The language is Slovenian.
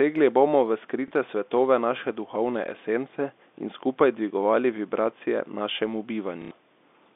Posegli bomo v skrite svetove naše duhovne esence in skupaj dvigovali vibracije našemu bivanju.